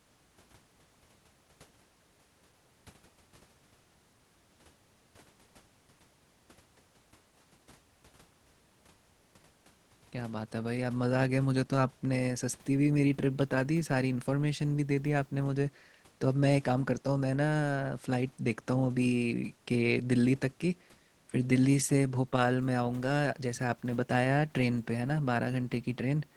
क्या बात है भाई! अब मज़ा आ गया मुझे तो आपने सस्ती भी मेरी ट्रिप बता दी, सारी इन्फॉर्मेशन भी दे दी आपने मुझे। तो अब मैं एक काम करता हूँ, मैं ना फ़्लाइट देखता हूँ अभी के दिल्ली तक की, फिर दिल्ली से भोपाल में आऊँगा जैसा आपने बताया ट्रेन पे, है ना? 12 घंटे की ट्रेन